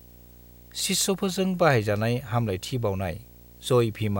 शिष्यफोरजों बाहायजानाय हामलायथि बाउनाय जय भीमआ